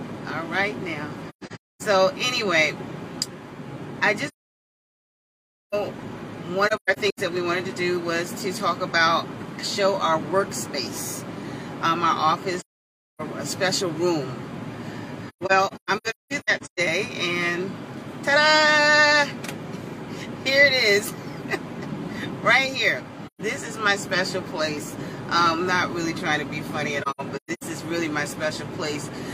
All right, now. So, anyway, I just know one of our things that we wanted to do was to talk about, show our workspace, um, our office, a special room. Well, I'm going to do that today, and ta-da! Here it is, right here. This is my special place. Um, I'm not really trying to be funny at all, but this is really my special place